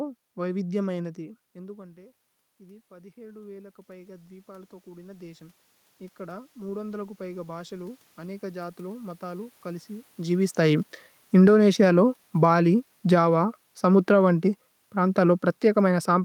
വൈവിധ്യമയിനതി। ഏന്ദു കന്തേ ഇതി അക്പൈഗ ദ്വിപൌലിഥോ കുദിന ദേസമ്। ഇക്കദ അക്പൈഗ ബശലു അനേഖ ജത്ലു മതലു കലിസി। ജിവിശ്തയിമ് ഇന്ദോനേസിഅ അലോ ബലി ജവ സമുത്ര വന്തി। പ്രന്ത അലോ പ്രഥിയകമയ്ന